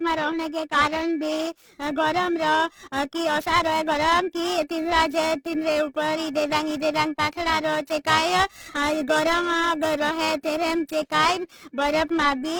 में रोहने के कारण भी गर्म रोह। की ओसा रोह गर्म, की इदे डांग पाखडा रोह चे। काई गर्म रोह तेरें चे। काई बरप मां भी